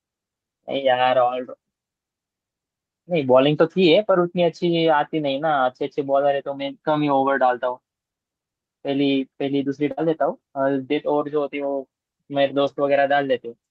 नहीं यार ऑल नहीं बॉलिंग तो थी है पर उतनी अच्छी आती नहीं ना अच्छे अच्छे बॉलर है तो मैं कम ही ओवर डालता हूँ पहली पहली दूसरी डाल देता हूँ और डेथ ओवर जो होती है वो मेरे दोस्त वगैरह डाल देते हैं।